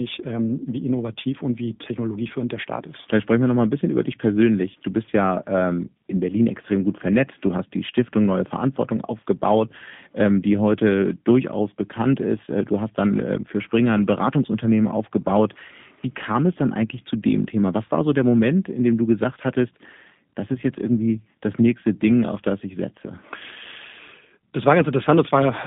ähm, wie innovativ und wie technologieführend der Staat ist. Vielleicht sprechen wir noch mal ein bisschen über dich persönlich. Du bist ja ähm, in Berlin extrem gut vernetzt. Du hast die Stiftung Neue Verantwortung aufgebaut, ähm, die heute durchaus bekannt ist. Äh, du hast dann für Springer ein Beratungsunternehmen aufgebaut. Wie kam es dann eigentlich zu dem Thema? Was war so der Moment, in dem du gesagt hattest, das ist jetzt irgendwie das nächste Ding, auf das ich setze? Das war ganz interessant. Das war,